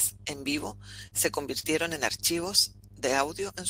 en vivo, se convirtieron en archivos de audio en